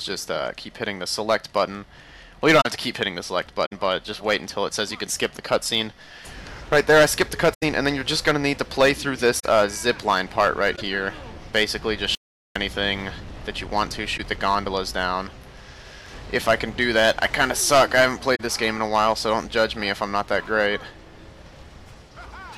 just uh, keep hitting the select button well, you don't have to keep hitting the select button, but just wait until it says you can skip the cutscene. Right there, I skipped the cutscene, and then you're just going to need to play through this uh, zip line part right here. Basically just anything that you want to. Shoot the gondolas down. If I can do that. I kind of suck. I haven't played this game in a while, so don't judge me if I'm not that great.